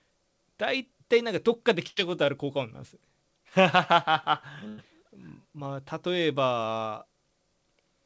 大体なんかどっかで聞いたことある効果音なんです まあ例えば